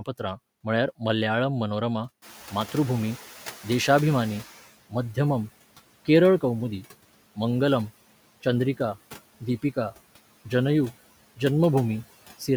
खबरांपत्रां म्हळ्यार मल्याळम मनोरमा, मातृभुमी, देशाभिमानी, मध्यमम, केरळ कौमुदी, मंगलम, चंद्रिका, दीपिका, जनयुग, जन्मभूमि,